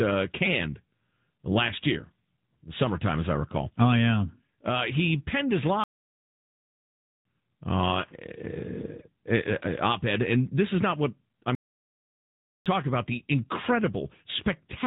uh, canned last year, the summertime, as I recall. Oh, yeah. Uh, he penned his lo- uh, eh, eh, eh, op-ed, and this is not what I'm talk about the incredible, spectacular